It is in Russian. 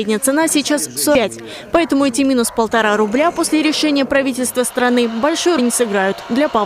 средняя цена сейчас 45. Поэтому эти минус полтора рубля после решения правительства страны большой не сыграют. Для Павла